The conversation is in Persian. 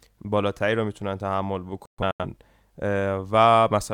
بالاتری رو میتونن تحمل بکنن و مثلا